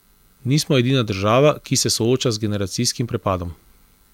Nismo edina država, ki se sooča z generacijskim prepadom.